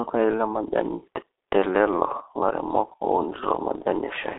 illdukai le majani telelo laremok oounito majani eshaai